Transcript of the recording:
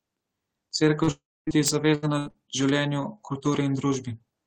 Cerkev biti zavezana življenju, kulturi in družbi.